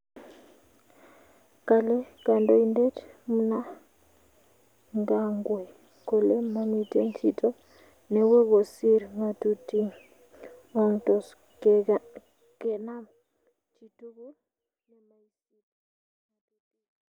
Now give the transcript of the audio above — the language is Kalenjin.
kale kandoindet Mnangagwa kole mamiten chito newoo kosir ngatutig o toskenam chitugul nemaisipi ngatutiig